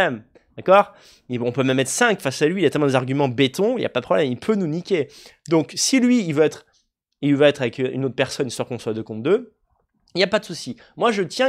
problème. D'accord On peut même mettre cinq face à lui, il a tellement d'arguments béton, il n'y a pas de problème, il peut nous niquer. Donc, si lui, il veut être, il veut être avec une autre personne, histoire qu'on soit deux contre deux, il n'y a pas de souci. Moi, je tiens